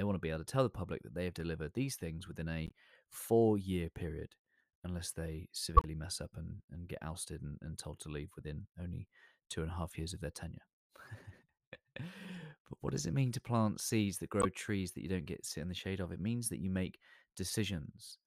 want to be able to tell the public that they have delivered these things within a four year period, unless they severely mess up and, and get ousted and, and told to leave within only two and a half years of their tenure. but what does it mean to plant seeds that grow trees that you don't get to sit in the shade of? It means that you make decisions